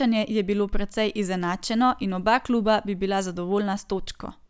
je bilo precej izenačeno in oba kluba bi bila zadovoljna s točko.